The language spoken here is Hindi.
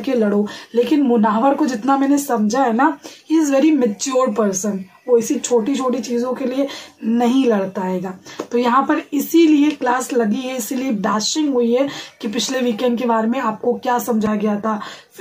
के लड़ो लेकिन मुनावर को जितना मैंने समझा है ना he is very mature person वो इसी छोटी छोटी चीज़ों के लिए नहीं लड़ पाएगा तो यहाँ पर इसीलिए क्लास लगी है इसीलिए बैशिंग हुई है कि पिछले वीकेंड के बारे में आपको क्या समझाया गया था